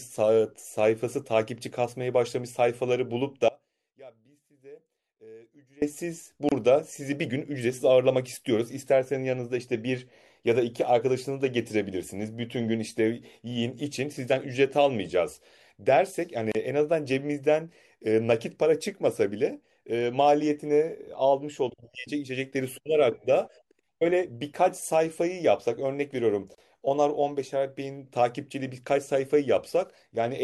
sa- sayfası takipçi kasmaya başlamış sayfaları bulup da ücretsiz burada sizi bir gün ücretsiz ağırlamak istiyoruz. İsterseniz yanınızda işte bir ya da iki arkadaşınızı da getirebilirsiniz. Bütün gün işte yiyin için sizden ücret almayacağız dersek hani en azından cebimizden e, nakit para çıkmasa bile e, maliyetini almış olduğumuz yiyecek içecekleri sunarak da Böyle birkaç sayfayı yapsak örnek veriyorum 10'ar 15'er bin takipçili birkaç sayfayı yapsak yani